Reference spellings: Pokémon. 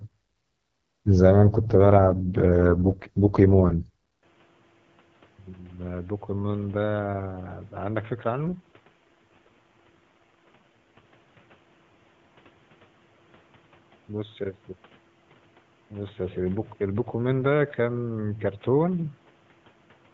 زمان كنت بلعب آه، بوك بوكيمون آه، بوكيمون ده عندك فكرة عنه؟ بص يا سيدي بص يا سيدي البوك... البوكيمون ده كان كرتون